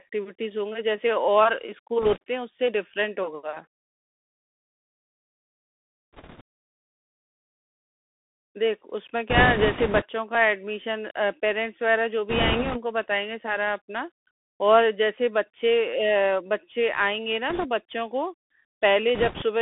activities होंगे जैसे और स्कूल होते हैं उससे डिफरेंट होगा देख उसमें क्या है, जैसे बच्चों का एडमिशन पेरेंट्स वगैरह जो भी आएंगे उनको बताएंगे सारा अपना और जैसे बच्चे अ, बच्चे आएंगे ना तो बच्चों को पहले जब सुबह